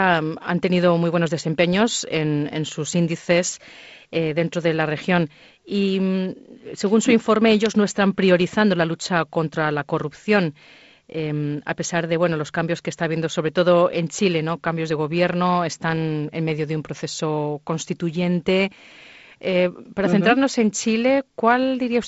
mm, han tenido muy buenos desempeños en, sus índices eh, dentro de la región. Y según su informe, ellos no están priorizando la lucha contra la corrupción. Em, a pesar de bueno los cambios que está habiendo sobre todo en Chile no cambios de gobierno están en medio de un proceso constituyente eh, para centrarnos en Chile, ¿cuál diría